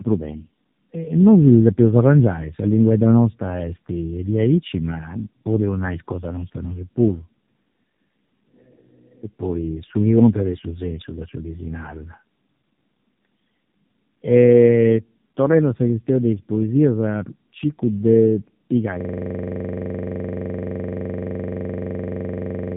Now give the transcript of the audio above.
prus beni. Nosu si depeus arrangiai, sa linguedda nostra est est diaicci ma podeus nai is cosas nostra nosu puru e poi su chi contat est su sensu de su chi si narat, e torrendu a sa chistioni de is poesias circu de pigai